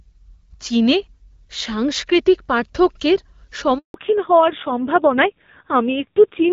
চীনে সাংস্কৃতিক পার্থক্যের সম্মুখীন হওয়ার সম্ভাবনায় আমি একটু